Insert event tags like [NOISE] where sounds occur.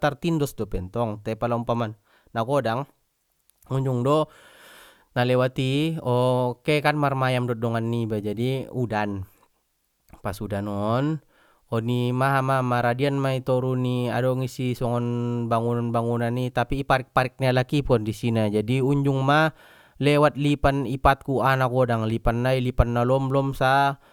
tar tindos dope ntong te pala umpama na godang, unjung do, nalewat i [HESITATION] ke kan marmayam dot dongan niba jadi udan, pas udan on oni maha ma maradian ma ditoru adong isi songon bangun bangunan i tapi i parik parik ni alak i kondisi na jadi unjung ma lewat lipan i patku ana godang lipan nai lipan nalomlom sa